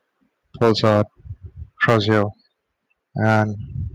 Poulsard, Trousseau, and